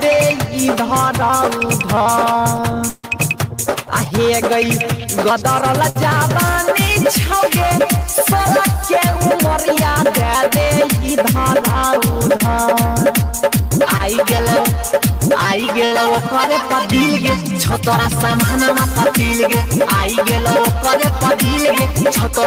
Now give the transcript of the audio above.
दे इधर उधर आहे गई गदरल जवानी छौगे सोला के उमरिया दे दे इधर उधर आई गेल ओकरे पदिल गे छतरा सामानमा पतिल गे आई गेल ओकरे पदिल गे छतरा